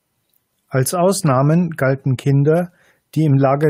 Als Ausnahmen galten Kinder, die im Lager